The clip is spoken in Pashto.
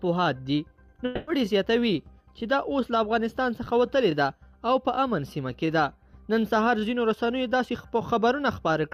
اپوهات دي نوموړي زیاتوي چې دا اوس له افغانستان څخه وتلې ده او په امن سیمه کې ده نن سهار ځینو رسنیو داسې خبرونه خپاره